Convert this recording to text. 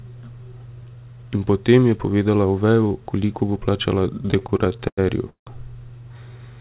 In potem je povedala Oveju, koliko bo plačala dekoraterju.